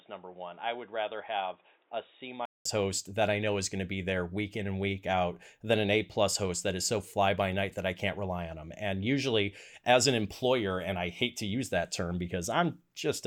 number one. I would rather have a C minus host that I know is going to be there week in and week out than an A plus host that is so fly by night that I can't rely on them. And usually, as an employer, and I hate to use that term because I'm just